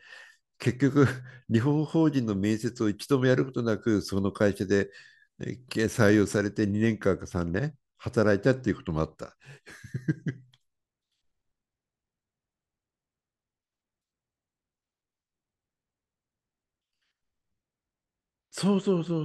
結局、日本法人の面接を一度もやることなく、その会社でえー採用されて2年間か3年働いたっていうこともあった。そうそうそう